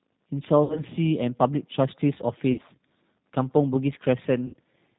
Insolvency and Public Trustee's Office Kampong Bugis Crescent